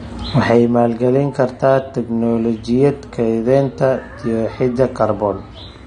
Waxay maalgelin kartaa tignoolajiyada kaydinta dioxide kaarboon.